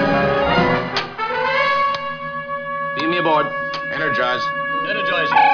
Energize. Energizing.